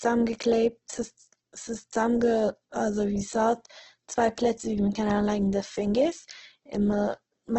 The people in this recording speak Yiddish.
צאמגעקלעבט ס'איז- ס'איז צאמגע- אזוי ווי ס'האט צוויי פלעצער ווי מ'קען אריינלייגן די פינגערס און מ'מאכט